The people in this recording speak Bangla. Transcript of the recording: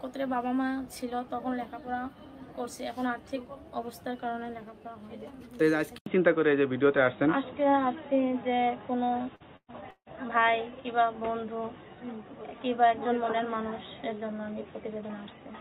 একত্রে বাবা মা ছিল তখন লেখাপড়া করছি এখন আর্থিক অবস্থার কারণে লেখাপড়া হয়নি তো আজ কি চিন্তা করে যে ভিডিওতে আসছেন আজকে আসছি যে কোনো ভাই কিবা বন্ধু একজন মনের জন্য আমি প্রতিবেদন আসছি কোনো